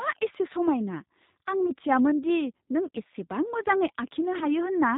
मा एसे समायना! आं मिथियामोन दि नों इसिबां मोजाङै आखिनो हायो होनना!